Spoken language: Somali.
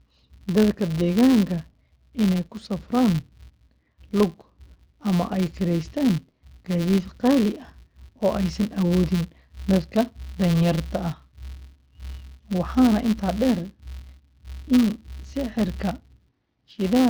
dadka deegaanka inay ku safraan lug ama ay kireystaan gaadiid qaali ah oo aysan awoodin dadka danyarta ah, waxaana intaa dheer in sicirka shidaalka